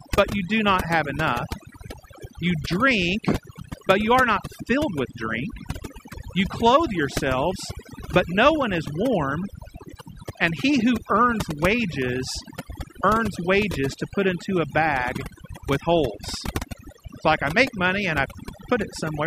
but you do not have enough. You drink, but you are not filled with drink. You clothe yourselves, but no one is warm. And he who earns wages earns wages to put into a bag with holes. It's like I make money and I put it somewhere